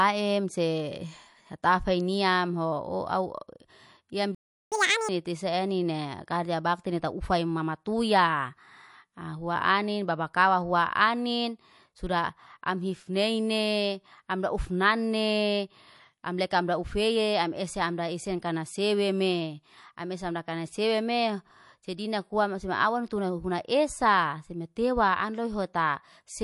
balaem se hatafe inayam ho ow au yam bilia anin yetese enine. Kadabaktini taufay mamatuyaa. Ha hua anin babakawa hua anin, suda amhif neine am dauf nane, amleka amduf eye, am ese amde ese kanaseweme. Am ese amdaese kanaseweme sedindak huama ma awantua huna esaa. Semetewa anloy hota,